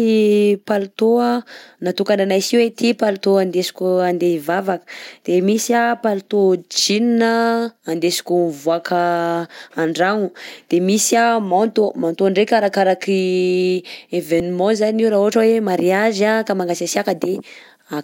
misy palitao natokananay sy hoe ty palitao andesiko andeha hivavaka, de misy palitao jean andesiko mivoaka andragno, de misy a manteau manteau ndreka arakaraky événement zany io raha ohatra hoe mariage ka mangatsiatsiaka de